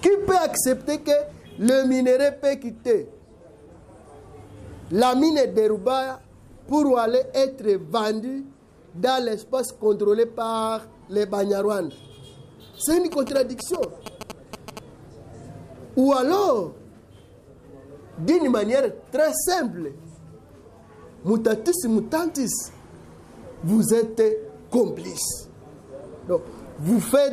Qui peut accepter que le minerai peut quitter la mine de Rubaya pour aller être vendu dans l'espace contrôlé par les Banyarwanda. C'est une contradiction. Ou alors, d'une manière très simple, mutatis mutantis, vous êtes complice. vous